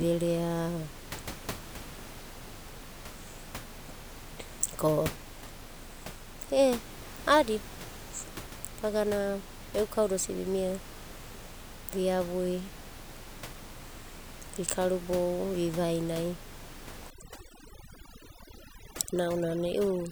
verea ko ea a'adina. Vagana e'u kauda osi vimia, viavui, vikarubou, vi vainai ana ounanai